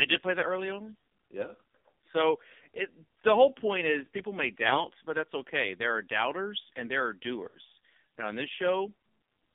did play the early only. Yeah. So it the whole point is people may doubt, but that's okay. There are doubters and there are doers. And on this show,